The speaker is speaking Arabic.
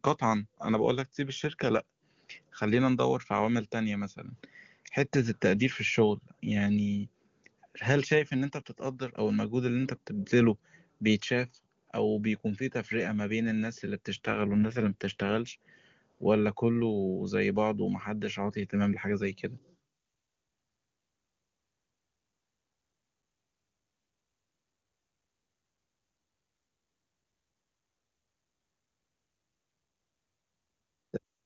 قطعا انا بقول لك تسيب الشركة لا خلينا ندور في عوامل تانية مثلا حتة التقدير في الشغل يعني هل شايف ان انت بتتقدر او المجهود اللي انت بتبذله بيتشاف او بيكون في تفرقة ما بين الناس اللي بتشتغل والناس اللي ما بتشتغلش ولا كله زي بعضه ومحدش عاطي اهتمام لحاجة زي كده